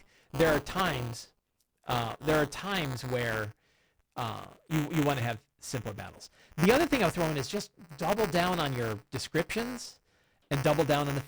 there are times uh, there are times where uh, you you want to have simpler battles. The other thing I'll throw in is just double down on your descriptions and double down on the